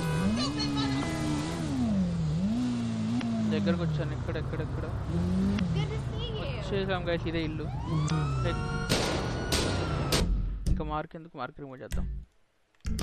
దగ్గరకు వచ్చాను ఇక్కడ ఎక్కడెక్కడ వచ్చేసాం గైస్ ఇదే ఇల్లు hmm. ఇంకా మార్క్ ఎందుకు మార్క్ రిమూవ్ చేద్దాం